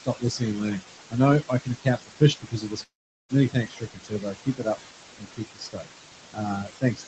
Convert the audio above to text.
stopped listening and learning. I know I can account for fish because of this Many thanks, Shrek and Turbo. Keep it up and keep the stoke. Uh, thanks, Team